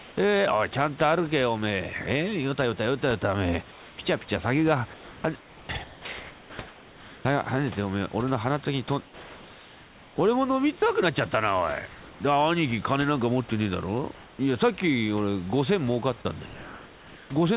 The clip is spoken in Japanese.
えー、おい、ちゃんと歩けよ、おめえ。えー、よたよたよたよため。ピチャピチャ酒が、は、さが跳ねておめえ、俺の鼻先にとん、俺も飲みたくなっちゃったな、おい。だ、兄貴、金なんか持ってねえだろいや、さっき俺、5000儲かったんだよ。5000